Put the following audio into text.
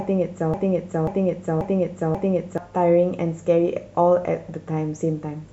itself hot tiring and scary all at the time same time